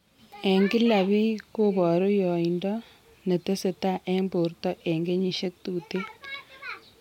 Eng' kila biik kobooru yoindoo netesetai eng' borto eng' kenyisiek tuuten